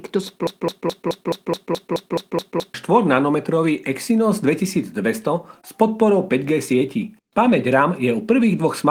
Victus Plus. 4-nanometrový Exynos 2200 s podporou 5G sietí. Pamäť RAM je u prvých dvoch